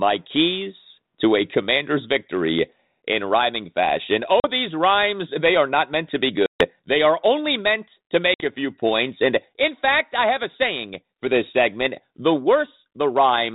my keys to a commander's victory in rhyming fashion. Oh, these rhymes, they are not meant to be good. They are only meant to make a few points. And in fact, I have a saying for this segment the worse the rhyme,